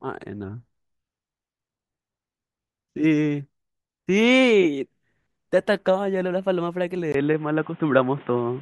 Ah, Sí, sí, te atacaba ya la paloma para que le dé, le mal acostumbramos todo.